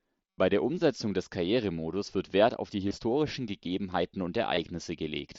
Bei der Umsetzung des Karrieremodus wird Wert auf die historischen Gegebenheiten und Ereignisse gelegt.